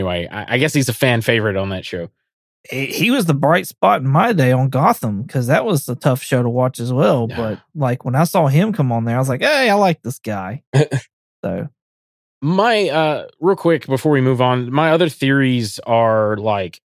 anyway, I, I guess he's a fan favorite on that show. He was the bright spot in my day on Gotham because that was a tough show to watch as well. But like when I saw him come on there, I was like, "Hey, I like this guy." so my uh real quick before we move on my other theories are like